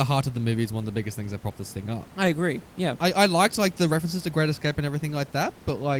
heart of the movie is one of the biggest things that prop this thing up. I agree. Yeah. I, I liked like the references to Great Escape and everything like that, but like